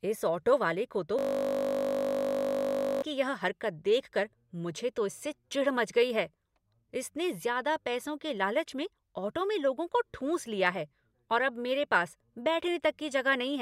इस ऑटो वाले को तो इसकी यह हरकत देखकर मुझे तो इससे चिढ़ मच गई है, इसने ज़्यादा पैसों के लालच में ऑटो में लोगों को ठूंस लिया है और अब मेरे पास बैठने तक की जगह नहीं